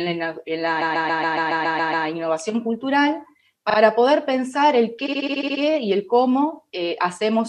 en la, innovación cultural, para poder pensar el qué y el cómo eh, hacemos